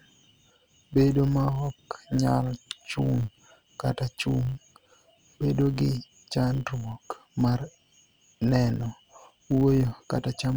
bedo maok niyal chunig' kata chunig', bedo gi chanidruok mar ni eno, wuoyo, kata chamo